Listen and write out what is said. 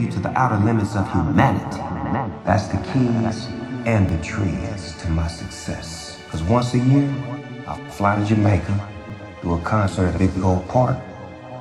you to the outer limits of humanity. That's the keys and the trees to my success once a year, I fly to Jamaica, do a concert at a big old park,